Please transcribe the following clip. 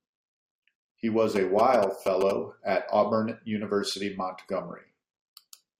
He was a Weil fellow at Auburn University Montgomery.